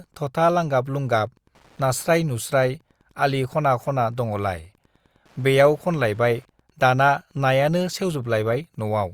थथा लांगाब-लुंगाब नास्राइ-नुस्राइ आलि खना-खना दङलाय, बेयाव खनलायबाय दाना नायानो सेवजोबलायबाय न'आव।